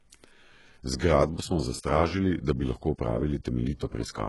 Zgradbo smo zastražili, da bi lahko opravili temeljito preiskavo.